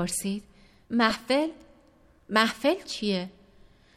پرسید محفل محفل چیه